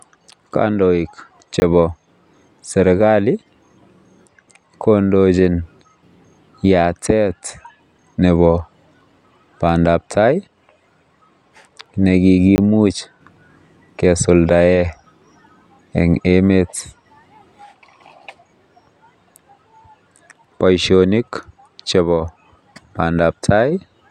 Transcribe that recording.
kandoik chebo serkali kondochin yatet nebo bandap tai nekikimuch kesuldaen eng emet boisionik chebo bandap tai